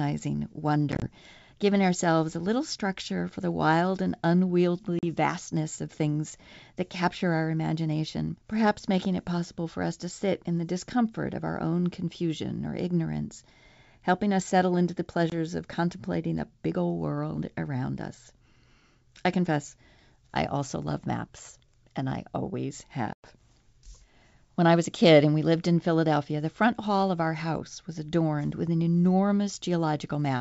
organizing wonder, giving ourselves a little structure for the wild and unwieldy vastness of things that capture our imagination, perhaps making it possible for us to sit in the discomfort of our own confusion or ignorance, helping us settle into the pleasures of contemplating the big old world around us. I confess, I also love maps, and I always have. When I was a kid and we lived in Philadelphia, the front hall of our house was adorned with an enormous geological map